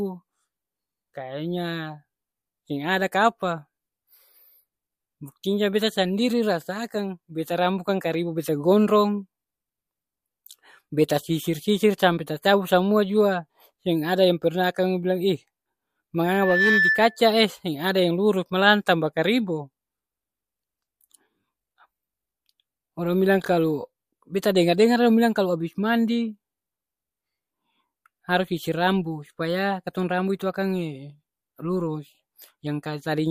kayanya seng ada kapa, buktinya beta sandiri rasa akang. Beta rambu kan karibo beta gondrong, beta sisir-sisir sampe tacabu samua jua seng ada yang pernah akang bilang eh, manganga bagini di kaca eh seng ada yang lurus malahan tamba karibo. Orang bilang kalu beta dengar-dengar dong bilang kalo abis mandi harus sisir rambu, supaya katong rambu itu akang e lurus. Yang kaya tadinya